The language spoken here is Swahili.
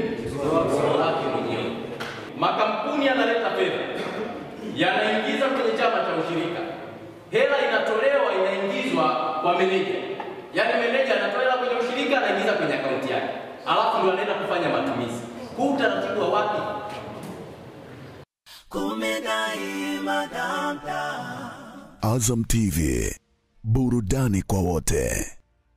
soro lake mwenyewe. makam makampuni yanaleta fedha, yanaingiza kwenye chama cha ushirika, hela inatolewa, inaingizwa kwa meneja. Yaani meneja anatoa hela kwenye ushirika, anaingiza kwenye akaunti yake, alafu ndio anaenda kufanya matumizi. Huu utaratibu wa wapi? Azam TV, burudani kwa wote.